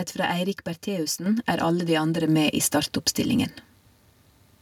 fra Eirik Bertheussen er alle de andre med i startoppstillingen.